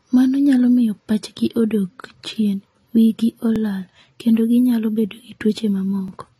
Mano nyalo miyo pachgi odog chien, wigi olal, kendo ginyalo bedo gi tuoche mamoko.